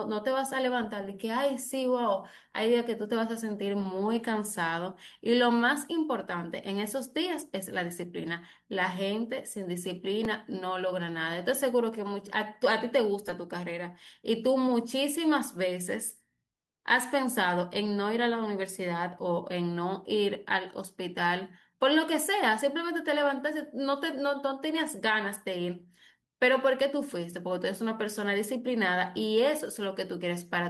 no te vas a levantar de que, ay, sí, wow, hay días que tú te vas a sentir muy cansado y lo más importante en esos días es la disciplina. La gente sin disciplina no logra nada. Yo te aseguro que much- a, tú- a ti te gusta tu carrera y tú muchísimas veces... ¿Has pensado en no ir a la universidad o en no ir al hospital? Por lo que sea, simplemente te levantaste, no, te, no, no tenías ganas de ir. Pero ¿por qué tú fuiste? Porque tú eres una persona disciplinada y eso es lo que tú quieres para